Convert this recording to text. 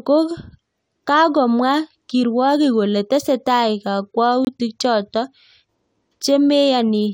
ko kakomwaa kirwogik kolee tesetai kakwauti chotok chemeyanii